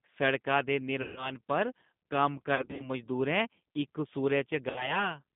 सड़का दे निर्माण पर कम्म करदे मजदूरें इक सुरै च